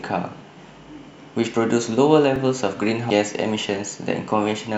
cars which produce lower levels of greenhouse gas emissions than conventional